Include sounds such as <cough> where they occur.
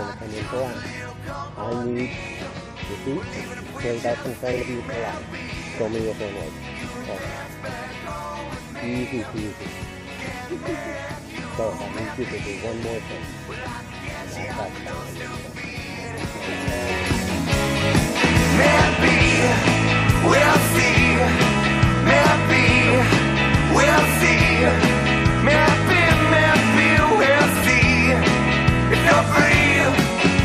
going to come in for land. I need your feet turned in front of you collide. Show me your front leg. Okay. Easy peasy. <laughs> so I need you to do one more thing. And that's that.